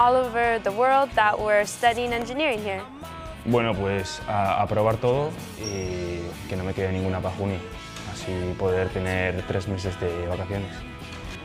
all over the world that were studying engineering here. Bueno, pues a, a probar todo y que no me quede ninguna para junio, así poder tener tres meses de vacaciones.